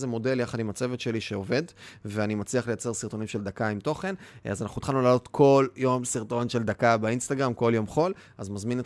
מודל יחד עם הצוות שלי שעובד, ואני מצליח לייצר סרטונים של דקה עם תוכן, אז אנחנו התחלנו לעלות כל יום סרטון של דקה באינסטגרם, כל יום חול, אז מזמין